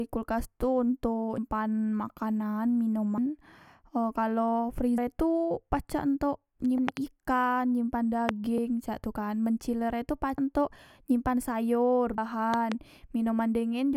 kulkas tu untuk nyimpan makanan minuman kalo freezer e tu pacak ontok nyimpan ikan nyimpan dageng cak tu kan men ciler e itu pacak ontok nyimpan sayor buahan minuman dengen